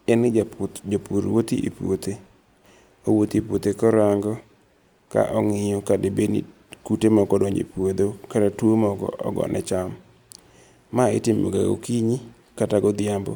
en ni japur wuotho e puothe. Owuotho e puothe korango ka ong'iyo ka de bed ni kute moko odonjo e puodho kata tuo moro ogo ne cham. Ma itimo ga gokinyi kata godhiambo.